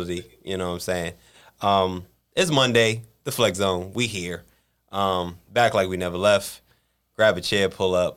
You know what I'm saying? Um, it's Monday, the Flex Zone. We here, um, back like we never left. Grab a chair, pull up.